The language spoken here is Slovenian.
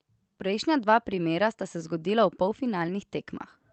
Prejšnja dva primera sta se zgodila v polfinalih tekmah.